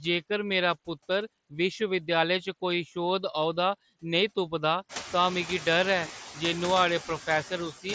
जेकर मेरा पुत्तर विश्वविद्यालय च कोई शोध-औह्‌दा नेईं तुपदा तां मिगी डर ऐ जे नुआढ़े प्रोफैसर उस्सी